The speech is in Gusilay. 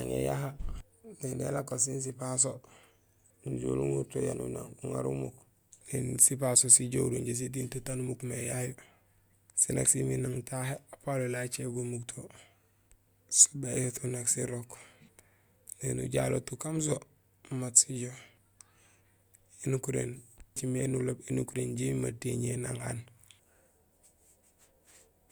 éyaha, éni éléko sén sipaso miin ujool uŋaar to yanuur uŋaar umuk, éni sipaso sijahorul jaraam sitiiŋ to taan umuk mé yayu, sén nak simiir nang tahé apaloli acé gumugé to; so béyuhoto nak sirok, éni ujaloot ukaam so mat sijoow. Ēnukuréén; écimé nurok énukuréén sinjé émi matéñiyé.